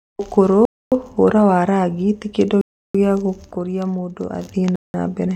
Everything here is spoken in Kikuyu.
ũkũrũ, hũra na rangi ti kĩndũ gĩa kũgiria mũndũ athiĩ na mbere.